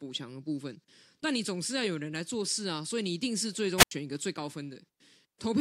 补强的部分。那你总是要有人来做事啊，所以你一定是最终选一个最高分的。投